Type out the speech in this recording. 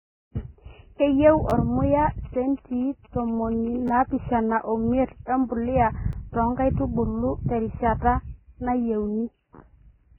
Keyieu ormuya esenti tomuni naapishani omiet e mbuliya toonkaitubulu terishata nayieuni